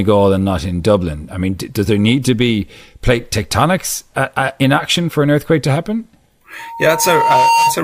Donegal and not in Dublin? I mean, d- does there need to be plate tectonics uh, uh, in action for an earthquake to happen? Yeah, that's a uh, that's a